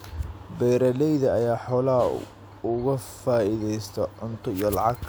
Beeralayda ayaa xoolaha uga faa�iidaysta cunto iyo lacag.